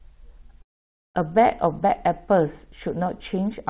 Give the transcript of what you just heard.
A bag of bad apples should not change